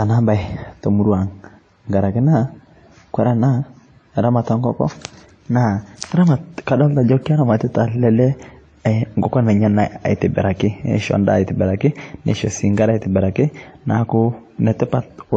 anaa bai tomorua aang ngarakee naa kore anaa ramat ee nkokoo naa ramat kadolita ajoo keramatitaa ale lee nkokon enyana aitibirakii neisho ndaa aitibirakii neishoo sii nkare aitibirakii naaku netipat